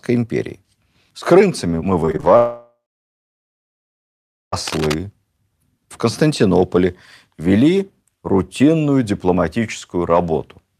империей. С крымцами мы воевали, послы, в Константинополе вели рутинную дипломатическую работу.